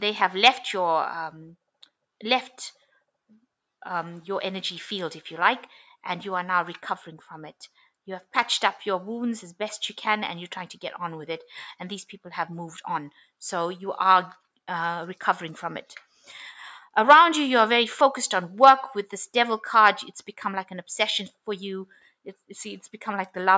they have left your um, left um, your energy field, if you like, and you are now recovering from it. You have patched up your wounds as best you can, and you're trying to get on with it. And these people have moved on, so you are uh, recovering from it around you, you're very focused on work. With this devil card, it's become like an obsession for you. It's, you see, it's become like the